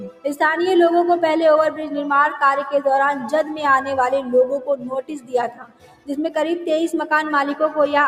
है स्थानीय लोगों को पहले ओवरब्रिज निर्माण कार्य के दौरान जद में आने वाले लोगों को नोटिस दिया था जिसमें करीब तेईस मकान मालिकों को यह